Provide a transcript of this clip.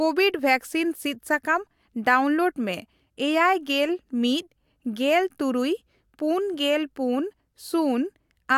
covid vaccine ᱥᱤᱫ ᱥᱟᱠᱟᱢ download ᱢᱮ ᱮᱭᱟᱭ ᱜᱮᱞ ᱢᱤᱛ, ᱜᱮᱞ ᱛᱩᱨᱩᱭ ,ᱯᱩᱱ ᱜᱮᱞ ᱯᱩᱱ ,ᱥᱩᱱ,